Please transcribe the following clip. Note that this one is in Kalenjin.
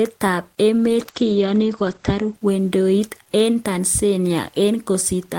tab emet kiyoni kotar wedoenyin eng Tanzania eng kasitab